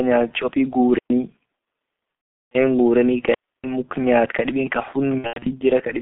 hesitation nyat chopi gureni mukeni gereni muk nyat ka hund nyati jira kadibi